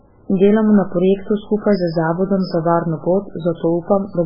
Delamo na projektu skupaj z Zavodom za varno pot, zato upam, da